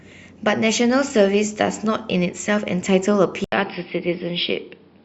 but National Service does not in itself entitle a P R to citizenship